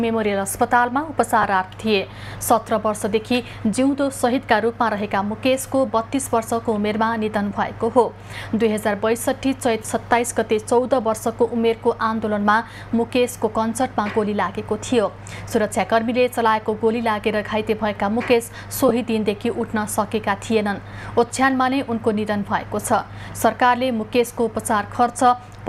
memorial अस्पतालमा उपचारार्थ थिए सत्र वर्षदेखि जिउँदो सहितका रूपमा रहेका मुकेशको बत्तीस वर्षको उमेरमा निधन भएको हो दुई हजार बैसठी चैत सत्ताइस गते चौध वर्षको उमेरको आन्दोलनमा मुकेशको कन्सर्टमा गोली लागेको थियो सुरक्षाकर्मी कर्मीले चलाएको गोली लागेर घाइते भएका मुकेश सोही दिनदेखि उठ्न सकेका थिएनन् ओछ्यानमा नै उनको निधन भएको छ सरकारले मुकेशको उपचार खर्च